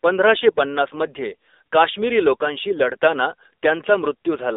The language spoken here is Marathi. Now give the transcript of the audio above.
पंधराशे पन्नास मध्ये काश्मिरी लोकांशी लढताना त्यांचा मृत्यू झाला.